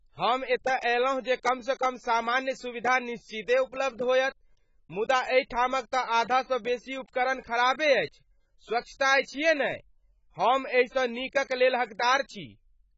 "हम एतय अयलहुँ जे कम सँ कम सामान्य सुविधा निश्चिते उपलब्ध होयत मुदा एहिठामक तँ आधासँ बेसी उपकरण खराबे अछि, स्वच्छता अछिहे नहि। हम एहि सँ नीक क लेल हकदार छी।"